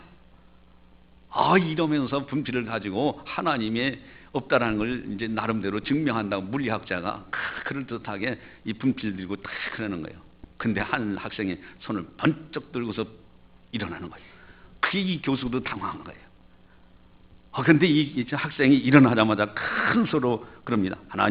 아, 이러면서 분필을 가지고 하나님의 없다라는 걸 이제 나름대로 증명한다고 물리학자가 그럴듯하게 이 분필 들고 탁 그러는 거예요. 근데 한 학생이 손을 번쩍 들고서 일어나는 거예요. 그게 이 교수도 당황한 거예요. 아, 근데 이, 이 학생이 일어나자마자 큰 소로 그럽니다.